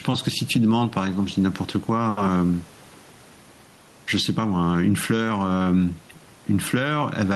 pense que si tu demandes, par exemple, je dis n'importe quoi, euh, je sais pas moi, hein, une fleur, euh, une fleur, elle